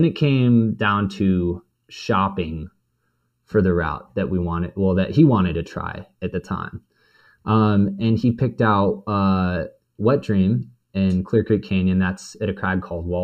it came down to shopping for the route that we wanted, well, that he wanted to try at the time. Um, and he picked out uh, Wet Dream in Clear Creek Canyon. That's at a crag called Wall